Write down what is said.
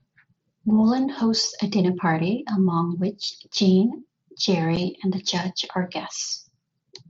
Vollin hosts a dinner party, among which Jean, Jerry, and the Judge are guests.